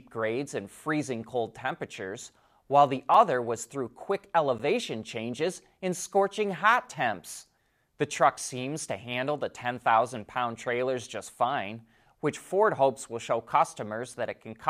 grades and freezing cold temperatures, while the other was through quick elevation changes in scorching hot temps. The truck seems to handle the 10,000 pound trailers just fine, which Ford hopes will show customers that it can